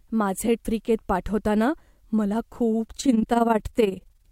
माझे आफ्रिकेत पाठवताना मला खूप चिंता वाटते.